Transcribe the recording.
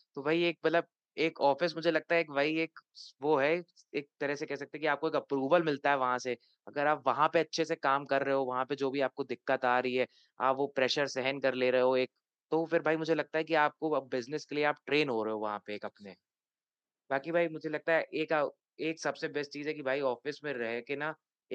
तो वही एक मतलब एक ऑफिस मुझे लगता है एक वही एक वो है एक तरह से कह सकते हैं कि आपको एक अप्रूवल मिलता है वहां से अगर आप वहां पे अच्छे से काम कर रहे हो वहां पे जो भी आपको दिक्कत आ रही है आप वो प्रेशर सहन कर ले रहे हो एक तो फिर भाई मुझे लगता है कि आपको अब बिजनेस के लिए आप ट्रेन हो रहे हो वहां पे एक अपने बाकी भाई मुझे लगता है एक एक सबसे बेस्ट चीज है कि भाई ऑफिस में रह के ना